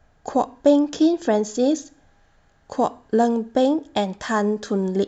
Kwok Peng Kin Francis Kwek Leng Beng and Tan Thoon Lip